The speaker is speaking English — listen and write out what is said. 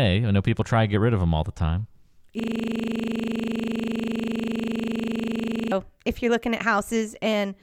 today. I know people try to get rid of them all the time. So if you're looking at houses and